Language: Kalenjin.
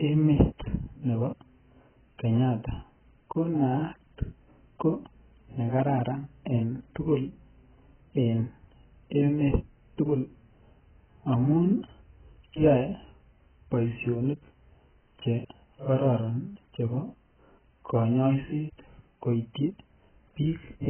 emet nebo Kenyatta ko naat ko nekararan eng' tugul eng' emet tugul amu yoei boishonik chekororon chebo konyoishet koityi biik